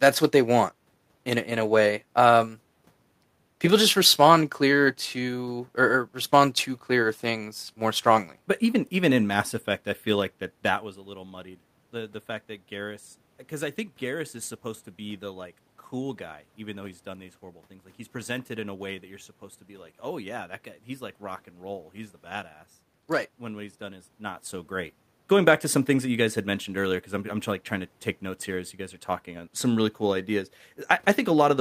That's what they want in a, in a way. Um, people just respond clearer to or, or, respond to clearer things more strongly. But even even in Mass Effect, I feel like that that was a little muddied. The the fact that Garrus because I think Garrus is supposed to be the like cool guy, even though he's done these horrible things. Like he's presented in a way that you're supposed to be like, oh yeah, that guy, he's like rock and roll, he's the badass. Right. When what he's done is not so great. Going back to some things that you guys had mentioned earlier, because I'm, I'm like trying to take notes here as you guys are talking on some really cool ideas. I, I think a lot of